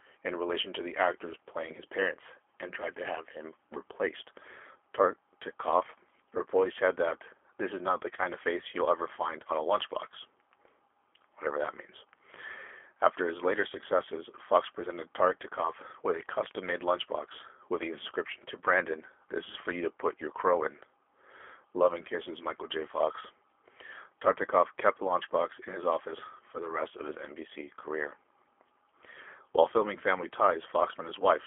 in relation to the actors playing his parents and tried to have him replaced. Tartikoff reportedly said that this is not the kind of face you'll ever find on a lunchbox. Whatever that means. After his later successes, Fox presented Tartikoff with a custom made lunchbox with the inscription to Brandon, This is for you to put your crow in. Love and kisses, Michael J. Fox. Tartikoff kept the lunchbox in his office for the rest of his NBC career. While filming Family Ties, Fox met his wife,